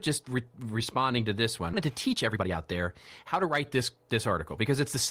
just re- responding to this one, wanted to teach everybody out there how to write this this article because it's the